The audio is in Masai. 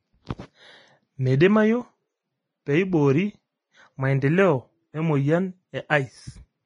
Meidimayu peeibori maendeleo e emoyian e ICE.